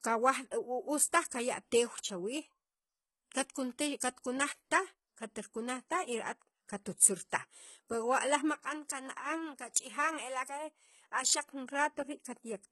kawaj u u us taj kaya' teew cha wiij kat kunti kat rikunaj taj y ra'at katutzr taj pi laj maq'an kana'an kach'ijan ela' ka a xaq jun rato rii' katyak